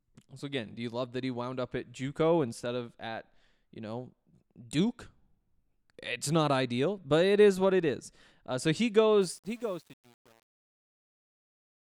so again, do you love that he wound up at JUCO instead of at, you know, Duke? It's not ideal, but it is what it is. Uh, so he goes he goes to JUCO. Interesting little side